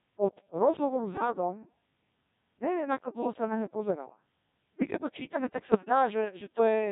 od rozhovoru s hadom, neviem, ako dlho sa na ňo pozerala. My keď to čítame, tak sa zdá, že, že to je